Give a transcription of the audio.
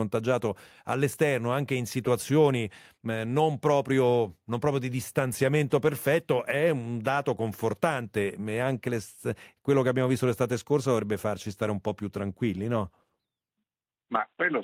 contagiato all'esterno, anche in situazioni eh, non, proprio, non, proprio, di distanziamento perfetto, è un dato confortante e anche le, quello che abbiamo visto l'estate scorsa dovrebbe farci stare un po' più tranquilli, no? ma quello